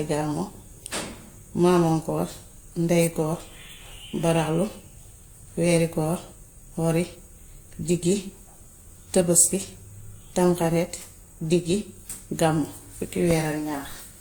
gàmmu, maamu koor, ndeyu koor, baraxlu, weeri koor, wori, diggi, tëbëski, tamxareet, diggi, gàmmu, fukki weer ak ñaar.